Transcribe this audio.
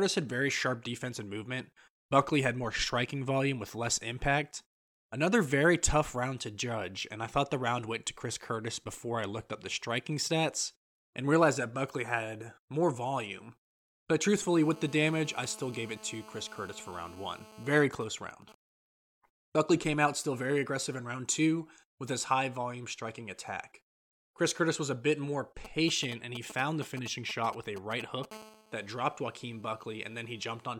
had very sharp defense and movement, Buckley had more striking volume with less impact. Another very tough round to judge, and I thought the round went to Chris Curtis before I looked up the striking stats and realized that Buckley had more volume. But truthfully, with the damage, I still gave it to Chris Curtis for round one. Very close round. Buckley came out still very aggressive in round two with his high volume striking attack. Chris Curtis was a bit more patient and he found the finishing shot with a right hook that dropped Joaquin Buckley, and then he jumped on